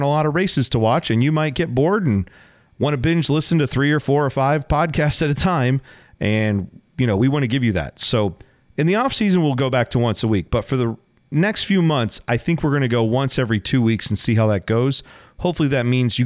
a lot of races to watch, and you might get bored and want to binge listen to three or four or five podcasts at a time. And you know, we want to give you that. So in the off season, we'll go back to once a week, but for the next few months, I think we're going to go once every two weeks and see how that goes. Hopefully, that means you